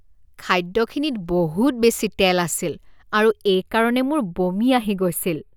খাদ্যখিনিত বহুত বেছি তেল আছিল আৰু এইকাৰণে মোৰ বমি আহি গৈছিল।